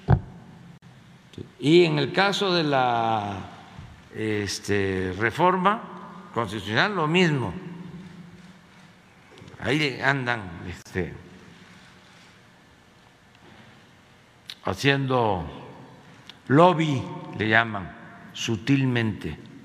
Y en el caso de la este, reforma constitucional, lo mismo ahí andan este, haciendo lobby, le llaman, sutilmente.